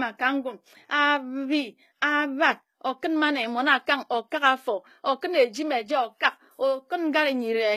ka ngun abi abard okun mane mmon akang okak afor okun ejim eja okak okun ngara nyi ye